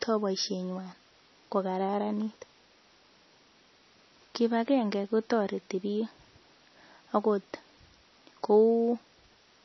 boishet ng'wan kokararanit kibakenge kotoreti biik akot kou